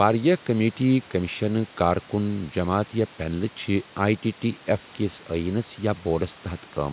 واریاہ کٔمیٖٹیہٕ، کمیشنہٕ، کار کُن جَماعت یا پینل چھِ آٮٔی ٹی ٹی ایف کِس ٲیٖنَس یا بورڈس تحت کٲم